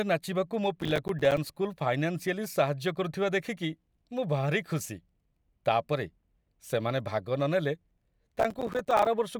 ନାଚିବାକୁ ମୋ ପିଲାକୁ ଡ୍ୟାନ୍ସ ସ୍କୁଲ ଫାଇନାନ୍‌ସିଆଲି ସାହାଯ୍ୟ କରୁଥିବା ଦେଖିକି ମୁଁ ଭାରି ଖୁସି, ତା' ପରେ, ସେମାନେ ଭାଗ ନନେଲେ ତାଙ୍କୁ ହୁଏତ ଆର ବର୍ଷକୁ